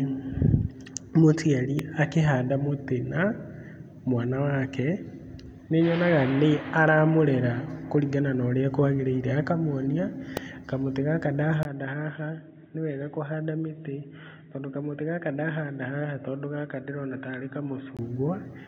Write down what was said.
mũciari akĩhanda mũtĩ na mwana wake, nĩnyonaga nĩ aramũrera kũringana na ũrĩa kwagĩrĩire. Akamuonia kamũtĩ gaka ndahanda haha, nĩwega kũhanda mĩtĩ tondũ kamũtĩ gaka ndahanda haha tondũ gaka ndĩrona tarĩ kamũcungwa,